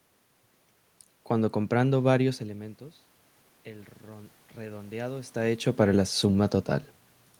Cuándo comprando varios elementos, el redondeando está hecho para la suma total.